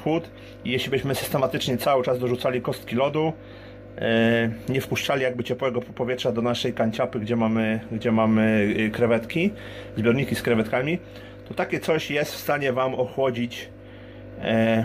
chłód i jeśli byśmy systematycznie cały czas dorzucali kostki lodu, e, nie wpuszczali jakby ciepłego powietrza do naszej kanciapy, gdzie mamy, gdzie mamy e, krewetki, zbiorniki z krewetkami, to takie coś jest w stanie Wam ochłodzić